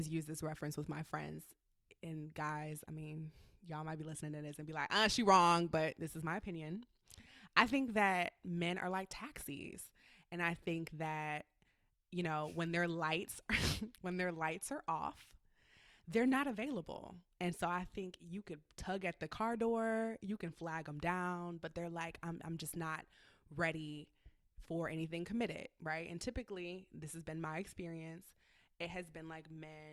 used this reference with my friends and guys. I mean, y'all might be listening to this and be like, "Ah, she wrong," but this is my opinion. I think that men are like taxis, and I think that you know when their lights when their lights are off, they're not available. And so I think you could tug at the car door, you can flag them down, but they're like, "I'm I'm just not ready." for anything committed, right? And typically, this has been my experience. It has been like men